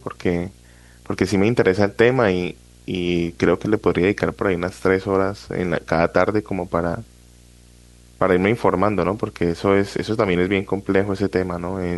porque, porque sí me interesa el tema y, y creo que le podría dedicar por ahí unas tres horas en la- cada tarde como para, para irme informando, ¿no? Porque eso es, eso también es bien complejo ese tema, ¿no? Es,